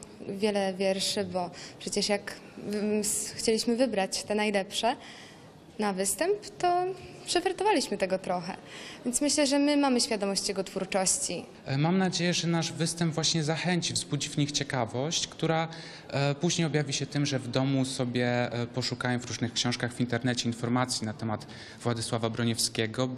wiele wierszy, bo przecież jak mm, chcieliśmy wybrać te najlepsze na występ, to przewertowaliśmy tego trochę. Więc myślę, że my mamy świadomość jego twórczości. E, mam nadzieję, że nasz występ właśnie zachęci, wzbudzi w nich ciekawość, która e, później objawi się tym, że w domu sobie e, poszukają w różnych książkach w internecie informacji na temat Władysława Broniewskiego,